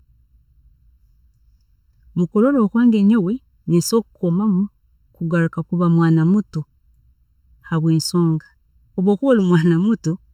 ﻿Nyowe mukurola kwange ninsobola kukomamu kugaruka kuba mwana muto habwensonga, obu okuba ori mwaana muto